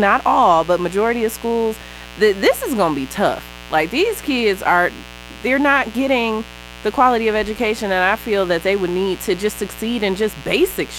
not all, but majority of schools, th- this is gonna be tough. Like these kids are, they're not getting the quality of education that I feel that they would need to just succeed in just basic